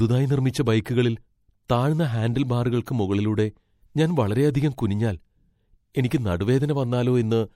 പുതുതായി നിർമ്മിച്ച ബൈക്കുകളിൽ താഴ്ന്ന ഹാൻഡിൽബാറുകൾക്ക് മുകളിലൂടെ ഞാൻ വളരെയധികം കുനിഞ്ഞാൽ എനിക്ക് നടുവേദന വന്നാലോ എന്ന്